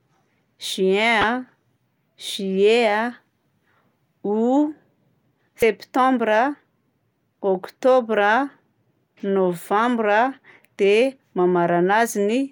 juin a, juillet a, août, septembre a, octobre a, novembre a, dia mamarana azy ny